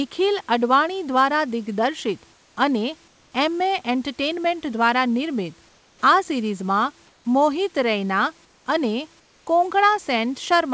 નિખિલ અડવાણી દ્વારા દિગ્દર્શિત અને એમ્મે એન્ટરટેઈનમેન્ટ દ્વારા નિર્મિત, આ સિરીઝમાં મોહિત રૈના અને કોંકણા સેન શર્મા